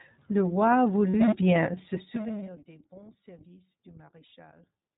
Le roi voulut bien se souvenir des bons services du maréchal.